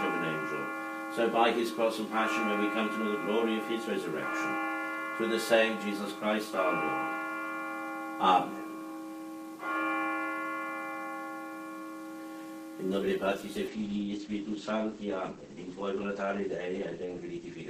of an angel, so by his cross and passion may we come to know the glory of his resurrection. Through the same Jesus Christ our Lord. Amen. In nomine Patris et Filii et Spiritus Sancti, Amen. In Tuoi volontari Dei, et in gritifica